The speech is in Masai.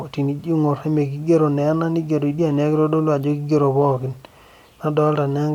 tenijo aing'or kigero ena nigero edia neeku kidero pookin nadolita naa